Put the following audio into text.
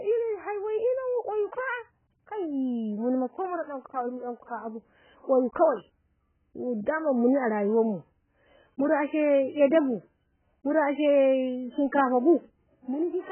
kil hai woi ino oyum ka'a kai muni ma ko kai ka'a bu oyu kawai muni a rayunmu mu rashe edo bu mu rashe shinkafa bu muni ki